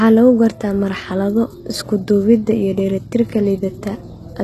Waxaa lagu gartaa marxalado isuduwidda iyo dheellitirka liidata